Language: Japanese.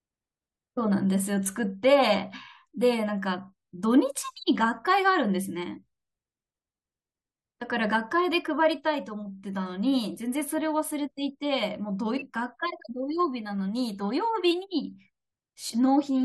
そうなんですよ、作って、で、なんか、土日に学会があるんですね。だから学会で配りたいと思ってたのに、全然それを忘れていて、もう土学会が土曜日なのに、土曜日にし納品